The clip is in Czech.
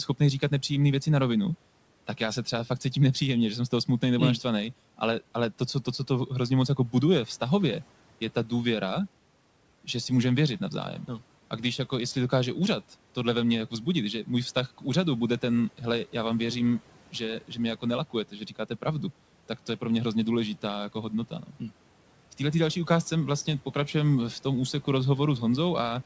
schopný říkat nepříjemné věci na rovinu, tak já se třeba fakt cítím nepříjemně, že jsem z toho smutný nebo mm. naštvaný, ale, ale to, co, to, co to hrozně moc jako buduje vztahově, je ta důvěra, že si můžeme věřit navzájem. No. A když jako, jestli dokáže úřad tohle ve mně jako vzbudit, že můj vztah k úřadu bude ten, hele, já vám věřím, že, že mě jako nelakujete, že říkáte pravdu, tak to je pro mě hrozně důležitá jako hodnota. No. Hmm. V této další ukázce vlastně pokračujeme v tom úseku rozhovoru s Honzou a